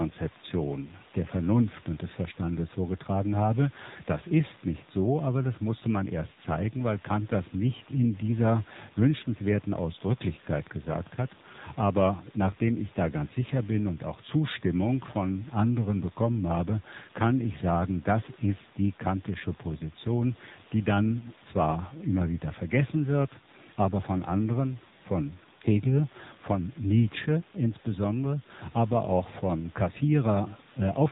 Konzeption der Vernunft und des Verstandes vorgetragen habe. Das ist nicht so, aber das musste man erst zeigen, weil Kant das nicht in dieser wünschenswerten Ausdrücklichkeit gesagt hat. Aber nachdem ich da ganz sicher bin und auch Zustimmung von anderen bekommen habe, kann ich sagen, das ist die kantische Position, die dann zwar immer wieder vergessen wird, aber von anderen, von Hegel, von Nietzsche insbesondere, aber auch von Kassierer äh,